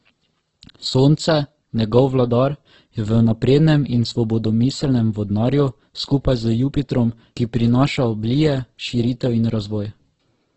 Sonce, njegov vladar, je v naprednem in svobodomiselnem vodnarju, skupaj z Jupitrom, ki prinaša oblije, širitev in razvoj.